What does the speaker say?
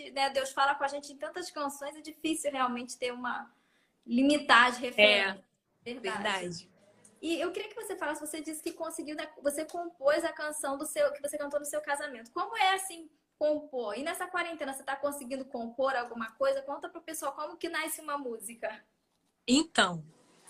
né, Deus fala com a gente em tantas canções, é difícil realmente ter uma limitar de referência. É, verdade. verdade. E eu queria que você falasse, você disse que conseguiu, você compôs a canção do seu que você cantou no seu casamento. Como é assim compor? E nessa quarentena você está conseguindo compor alguma coisa? Conta para o pessoal como que nasce uma música. Então,